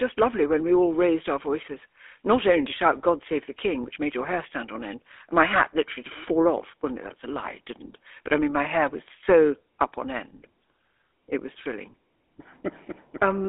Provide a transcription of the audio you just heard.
just lovely when we all raised our voices, not only to shout God save the King, which made your hair stand on end, and my hat literally to fall off, wouldn't it? That's a lie, it didn't. But I mean, my hair was so up on end. It was thrilling. um,